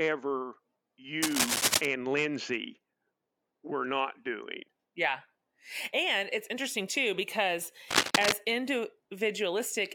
whatever you and Lindsay were not doing. Yeah. And it's interesting too because as individualistic